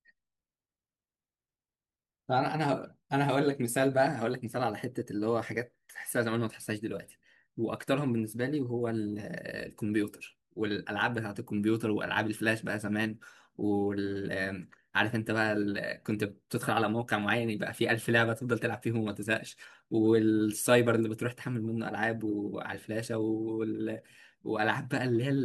انا انا ه- انا هقول لك مثال بقى هقول لك مثال على حته اللي هو حاجات تحسها زمان ما تحسهاش دلوقتي واكترهم بالنسبه لي وهو ال- الكمبيوتر والالعاب بتاعت الكمبيوتر والعاب الفلاش بقى زمان وال آم، عارف انت بقى ال... كنت بتدخل على موقع معين يبقى فيه 1000 لعبه تفضل تلعب فيهم وما تزهقش والسايبر اللي بتروح تحمل منه العاب وعلى الفلاشه وال... والعاب بقى اللي هي